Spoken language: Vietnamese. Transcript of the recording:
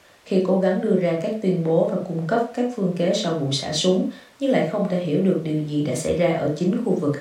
khi cố gắng đưa ra các tuyên bố và cung cấp các phương kế sau vụ xả súng, nhưng lại không thể hiểu được điều gì đã xảy ra ở chính khu vực